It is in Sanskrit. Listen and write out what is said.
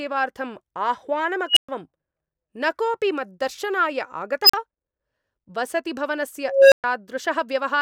आह्वानम् अकरवम्, न कोऽपि मद्दर्शनाय आगतः! वसतिभवनस्य एतादृशः व्यवहारः